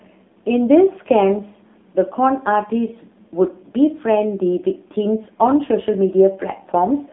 in these scams the con artist would befriend the victims on social media platforms